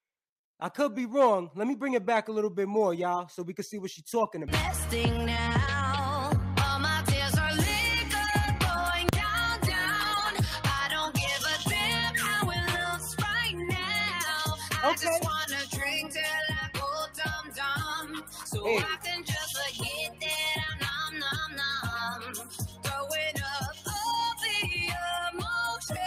I could be wrong. Let me bring it back a little bit more, y'all, so we can see what she talking about.